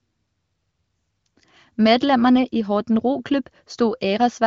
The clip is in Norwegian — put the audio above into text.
Medlemmene i Horten roklubb sto æresvakt